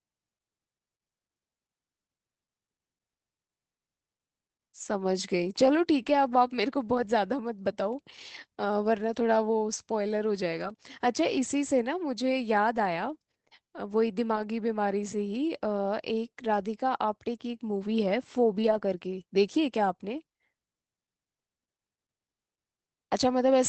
समझ गई चलो ठीक है अब आप मेरे को बहुत ज़्यादा मत बताओ अ, वरना थोड़ा वो स्पॉइलर हो जाएगा अच्छा इसी से ना मुझे याद आया अ, वही दिमागी बीमारी से ही अ, एक राधिका आप्टे की एक मूवी है फोबिया करके देखिए क्या आपने अच्छा मतलब ऐसे